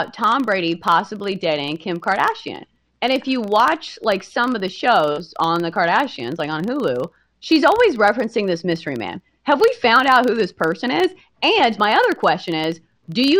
Tom Brady possibly dating Kim Kardashian. And if you watch like some of the shows on the Kardashians, like on Hulu, she's always referencing this mystery man have we found out who this person is? And my other question is, do you